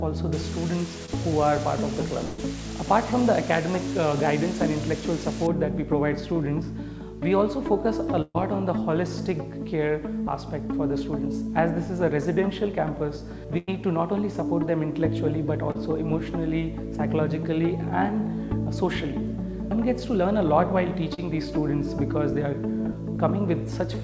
also the students who are part of the club. Apart from the academic uh, guidance and intellectual support that we provide students, we also focus a lot on the holistic care aspect for the students. As this is a residential campus, we need to not only support them intellectually but also emotionally, psychologically and uh, socially. One gets to learn a lot while teaching these students because they are coming with such